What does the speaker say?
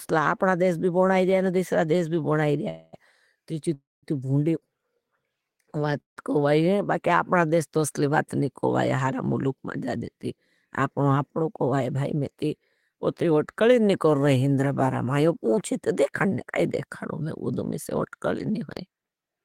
तोसला आपना देश भी बोना है रहे है न दिसरा देश भी बोना है रहे है। तीछी ती भूंडी वात को वाई है बाकि आपना देश तोसली बात नहीं को वाई। हारा मुलुक मज़ा देती, आपनो, आपनो को वाई भाई में ती, वो ती ओटकली नहीं को रहे है। न बारामायो, पूछी तो देखाण नहीं, काई देखाणू मैं वो दुमी से ओटकली नहीं वाई।